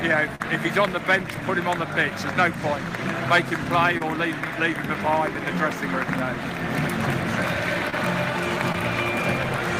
you know, if he's on the bench, put him on the pitch. There's no point. Make him play or leave, leave him behind in the dressing room, you know.